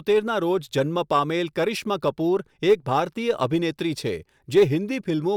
ચુંમોતેરના રોજ જન્મ પામેલ કરિશ્મા કપૂર એક ભારતીય અભિનેત્રી છે જે હિન્દી ફિલ્મોમાં